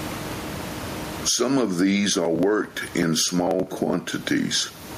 Some of these are worked in small quantities.